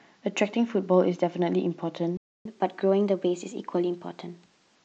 attracting footfall is definitely important but growing the base is equally important